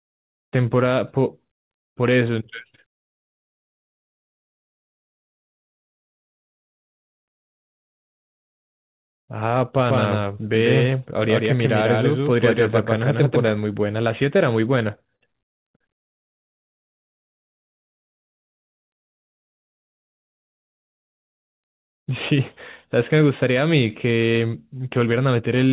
Temporada, po- por eso. entonces, Ah, pana, ve, habría que mirar eso, podría ser bacano, esa temporada es muy buena, la 7 era muy buena. Sí, sabes que me gustaría a mí que, que volvieran a meter el,